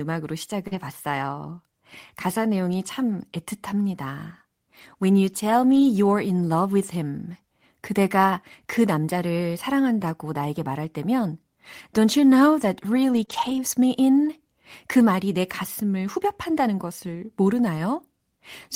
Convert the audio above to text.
음악으로 시작을 해봤어요. 가사 내용이 참 애틋합니다. When you tell me you're in love with him. 그대가 그 남자를 사랑한다고 나에게 말할 때면 Don't you know that really caves me in? 그 말이 내 가슴을 후벼 판다는 것을 모르나요?